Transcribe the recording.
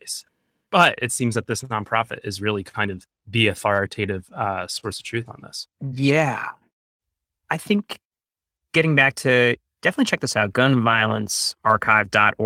place. But it seems that this nonprofit is really kind of the authoritative uh, source of truth on this. Yeah. I think getting back to definitely check this out gunviolencearchive.org.